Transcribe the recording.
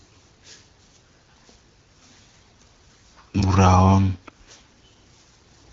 ngu raon,